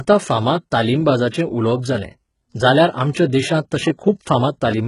आतां फामाद तालिमबाजाचें उलोवप जालें. जाल्यार, आमच्या देशांत तशे खूब फामाद तालिमबाज